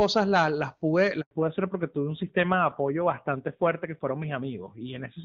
cosas las, pude, las pude hacer porque tuve un sistema de apoyo bastante fuerte que fueron mis amigos. Y en ese